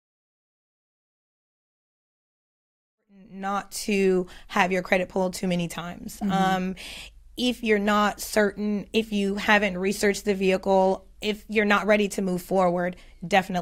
someone who's working on improving your credit, it's very important not to have your credit pulled too many times. Mm-hmm. Um, if you're not certain, if you haven't researched the vehicle, if you're not ready to move forward, definitely